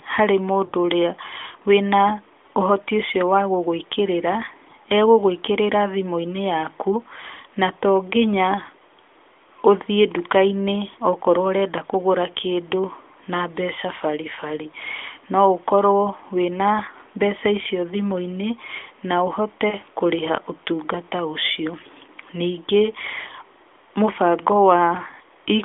harĩ mũndũ ũcio wĩna ũhoti ũcio wa gũgwĩkĩrĩra, egũgwĩkĩrĩra thimũ-inĩ yaku. Na to nginya ũthiĩ nduka-inĩ okorwo ũrenda kũgũra kĩndũ na mbeca baribari. No ũkorwo wĩna mbeca icio thimũ-inĩ na ũhote kũrĩha ũtungata ũcio. Ningĩ mũbango wa